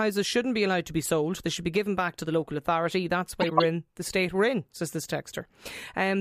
houses shouldn't be allowed to be sold. They should be given back to the local authority. That's why we're in the state we're in, says this texter. Um,